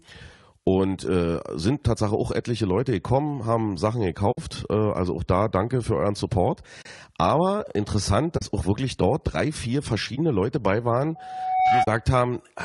Und äh, sind tatsächlich auch etliche Leute gekommen, haben Sachen gekauft. Äh, also auch da danke für euren Support. Aber interessant, dass auch wirklich dort drei, vier verschiedene Leute bei waren, die gesagt haben, ah,